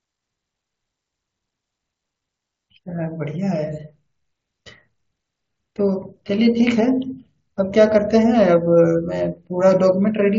अ, बढ़िया है तो चलिए ठीक है अब क्या करते हैं अब मैं पूरा डॉक्यूमेंट रेडी